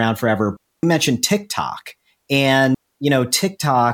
around forever, mentioned TikTok. And, you know, TikTok